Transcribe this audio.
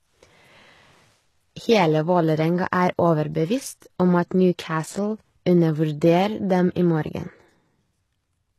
Hele Vålerenga er overbevist om at Newcastle undervurder dem i morgen.